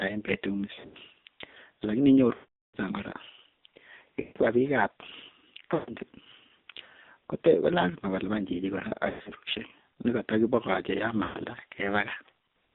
kotaret konyor kotestai en somanosiek chik